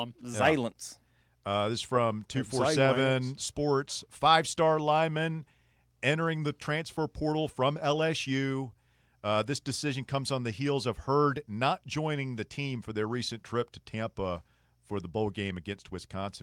them. Zylance. Uh, this is from 247 Sports. Five star lineman entering the transfer portal from LSU. Uh, this decision comes on the heels of Heard not joining the team for their recent trip to Tampa for the bowl game against Wisconsin,